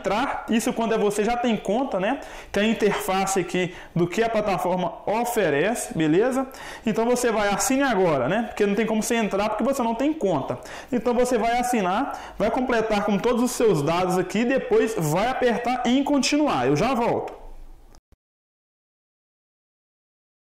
entrar. Isso quando é você já tem conta, né? Tem a interface aqui do que a plataforma oferece, beleza? Então você vai assinar agora, né? Porque não tem como você entrar porque você não tem conta. Então você vai assinar, vai completar com todos os seus dados aqui, depois vai apertar em continuar. Eu já volto.